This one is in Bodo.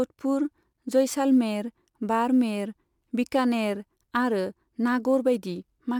ज'धपुर, जयसालमेर, बाड़मेर, बीकानेर आरो नागौर बायदि